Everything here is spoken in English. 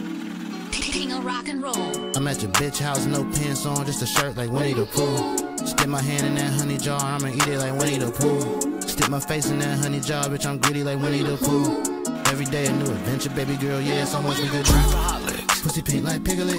King of rock and roll. I'm at your bitch house, no pants on, just a shirt like Winnie, Winnie the Pooh. Stick my hand in that honey jar, I'ma eat it like Winnie, Winnie the Pooh. Stick my face in that honey jar, bitch, I'm greedy like Winnie, Winnie the Pooh. Pooh. Every day a new adventure, baby girl, yeah, it's almost we could do. Pussy pink like Piglet.